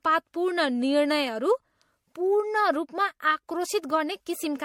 पक्षपातपूर्ण निर्णयहरू पूर्ण रूपमा आक्रोशित गर्ने किसिमका